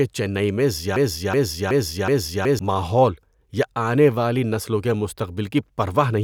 چنئی میں زیادہ ماحول یا آنے والی نسلوں کے مستقبل کی پرواہ نہیں